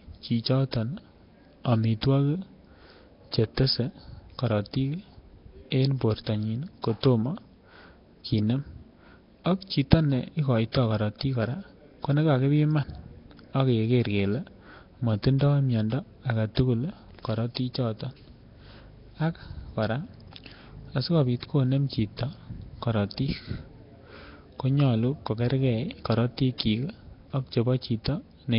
chichoton omitwokik chetese korotik en bortanyin kotomo kicher ak chito ne ikoito korotik kora ko nekakipiman ak Keker kele motindoi miondo agetukul korotik choton ak Koraa asikopit konem chito korotik konyolu kokergee korotik chik ak chito